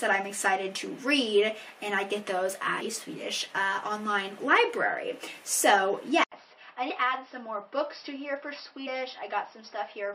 that I'm excited to read and I get those at a Swedish uh, online library. So yes, I to add some more books to here for Swedish. I got some stuff here